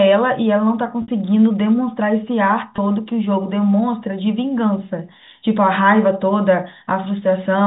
ela, e ela não tá conseguindo demonstrar esse ar todo que o jogo demonstra de vingança. Tipo, a raiva toda, a frustração.